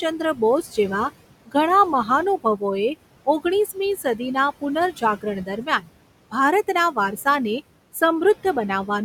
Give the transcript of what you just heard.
બોઝ જેવા ઘણા મહાનુભાવોએ ઓગણીસમી સદીના પુનર્જાગરણ દરમિયાન ભારતના વારસાને સમૃદ્ધ બનાવવાનું